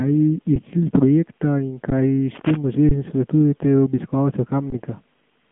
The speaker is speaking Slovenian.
Kaj je cilj projekta in kaj s tem v zvezi svetujete obiskovalcem Kamnika?